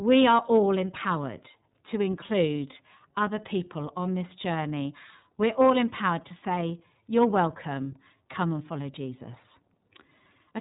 we are all empowered to include other people on this journey. We're all empowered to say, You're welcome, come and follow Jesus.